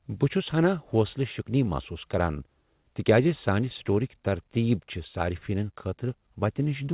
بہٕ چھس ہَنا حوصلہ شکنی محسوس کران تکیاز سانہِ سٹورک ترتیب چھ صارفینن خٲطرٕ وتہ نِش